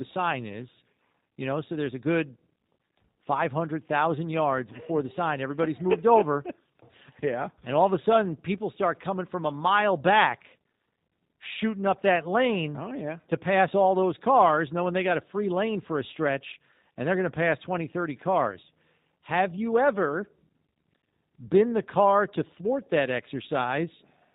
sign is, you know, so there's a good 500,000 yards before the sign. Everybody's moved over. Yeah. And all of a sudden, people start coming from a mile back, shooting up that lane oh, yeah. to pass all those cars, knowing they got a free lane for a stretch, and they're going to pass 20, 30 cars. Have you ever been the car to thwart that exercise?